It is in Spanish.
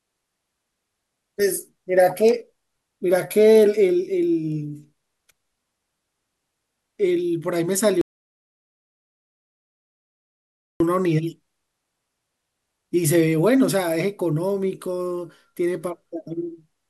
Pues mira que, mira que el, el, el- el- por ahí me salió una unidad y se ve bueno, o sea, es económico, tiene para...